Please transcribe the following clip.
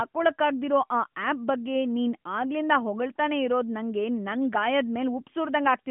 ಹಾಕೊಳಕ್ಕಾಗ್ದಿರೋ ಆ ಆಪ್‌ ಬಗ್ಗೆ ನೀನ್ ಆಗ್ಲಿಂದ ಹೊಗಳ್ತಾನೇ ಇರೋದು ನಂಗೆ ನನ್ ಗಾಯದ್‌ ಮೇಲ್‌ ಉಪ್ಪ್‌ ಸುರ್ದಂಗ್‌ ಆಗ್ತಿದೆ.